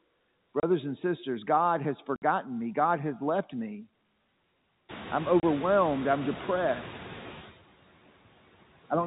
brothers and sisters, God has forgotten me, God has left me. I'm overwhelmed, I'm depressed. I don't